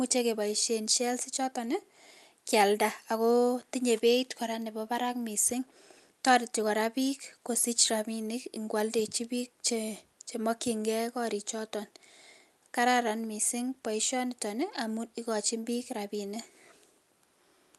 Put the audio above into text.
kimuche keboisien shelve ichoton iih kyalda agoo tinye beeit koraa nebo barak mising, toreti koraa biik kosich rabinik chemokyingee koriik choton, kararan mising boisyoniton iih amun igojin biik rabinik